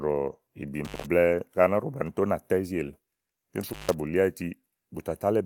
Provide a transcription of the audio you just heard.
ɖɔ̀ɖɔ̀ ìbì blɛ̀ɛ kaɖi á ná ɖɔ báni tè ú nà tá ízi èle kíni bù li áyiti bùtò tálɔ